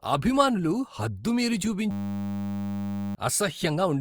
అభిమానులు హద్దుమీరి చూపించిన అసహ్యంగా